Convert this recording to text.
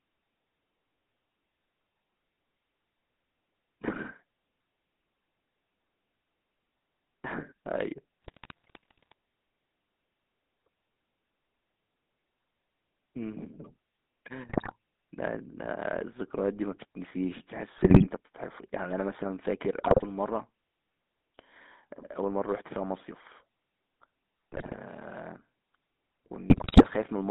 ايوه مم. لا لا، الذكريات دي ما بتتنسيش تحس ان انت بتتحفظ يعني انا مثلا فاكر اول مره اول مره رحت فيها مصيف آه كنت خايف من